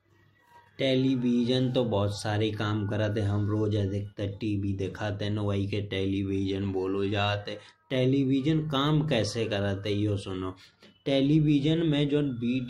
टेलीविजन तो बहुत सारे काम करत है। हमर रोज अधिकतर टीवी देखत हैं वाही खे टेलीविजन बोलो जात है। टेलीविजन काम कैसे करत है। यो सुनो टेलीविजन में जॉन वीडियो